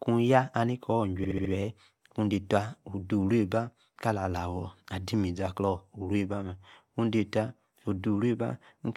kuu yao alikor, juiet kuu detaa duu uruba, kala-la-wor adi mizaklor uruba mee, kuu de taa ode uruba